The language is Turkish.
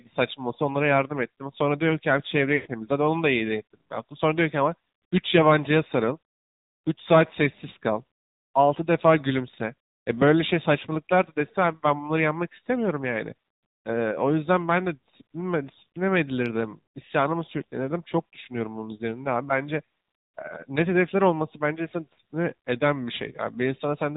saçma olsa onlara yardım ettim. Sonra diyor ki abi çevreyi temizle. Hadi onun da iyi niyetli yaptım. Sonra diyor ki ama 3 yabancıya sarıl. 3 saat sessiz kal. 6 defa gülümse. E böyle şey saçmalıklar da dese abi ben bunları yanmak istemiyorum yani. Ee, o yüzden ben de disiplinime, disipline mi edilirdim, isyanımı sürüklenirdim. Çok düşünüyorum bunun üzerinde abi. Bence e, net hedefler olması bence insanı disipline eden bir şey. Yani bir insana sen